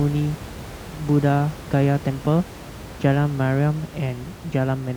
Muni Buddha Gaya Temple Jalan Mariam and Jalan